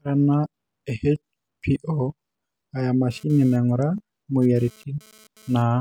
ore ena HPO aa emashini nainguraa imoyiaritin naa